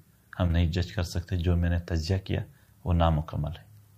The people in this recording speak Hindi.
हम नहीं जज कर सकते जो मैंने तजिया किया वो नामुकमल है